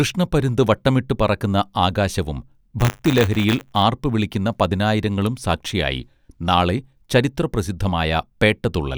കൃഷ്ണപ്പരുന്ത് വട്ടമിട്ടു പറക്കുന്ന ആകാശവും ഭക്തി ലഹരിയിൽ ആർപ്പു വിളിക്കുന്ന പതിനായിരങ്ങളും സാക്ഷിയായി നാളെ ചരിത്ര പ്രസിദ്ധമായ പേട്ട തുള്ളൽ